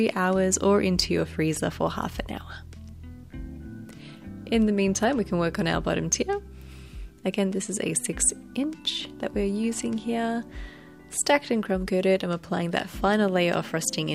hours or into your freezer for half an hour. In the meantime, we can work on our bottom tier. Again, this is a six inch that we're using here. Stacked and crumb coated, I'm applying that final layer of frosting